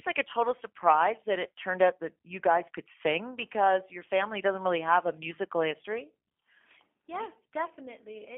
like a total surprise that it turned out that you guys could sing because your family doesn't really have a musical history? Yes, definitely. It